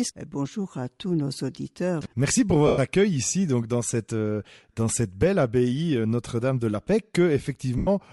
et bonjour à tous nos auditeurs. Merci pour votre accueil ici donc dans cette euh, dans cette belle abbaye euh, Notre-Dame de la Paix que effectivement